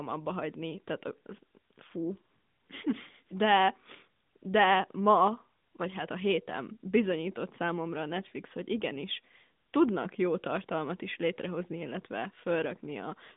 abba hagyni, tehát az, fú. De, de ma, vagy hát a hétem bizonyított számomra a Netflix, hogy igenis, tudnak jó tartalmat is létrehozni, illetve fölrakni a